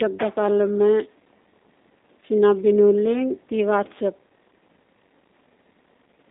dokdok xalame siin abia no leng ti xatsap